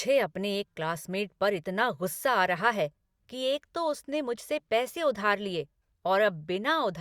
अपने एक क्लासमेट पर इतना गुस्सा आ रहा है कि एक तो उसने मुझसे पैसे उधार लिए और अब बिना